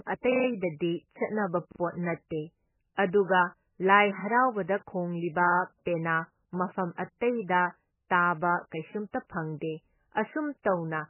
ꯑꯇꯩꯗꯗꯤ ꯆꯠꯅꯕ ꯄꯣꯠ ꯅꯠꯇꯦ, ꯑꯗꯨꯒ ꯂꯥꯏ ꯍꯔꯥꯎꯕꯗ ꯈꯣꯡꯂꯤꯕ ꯄꯦꯅꯥ ꯃꯐꯝ ꯑꯇꯩꯗ ꯇꯥꯕ ꯀꯩꯁꯨꯝꯇ ꯐꯪꯗꯦ, ꯑꯁꯨꯝ ꯇꯧꯅ